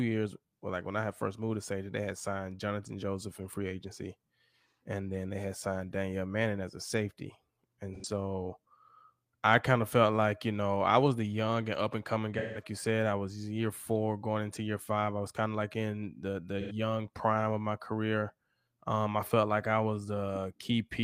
years. Well, like when I had first moved to say that they had signed Jonathan Joseph in free agency, and then they had signed Danieal Manning as a safety. And so I kind of felt like, you know, I was the young and up and coming guy, like you said. I was year four going into year five. I was kind of like in the the young prime of my career. Um, I felt like I was the key piece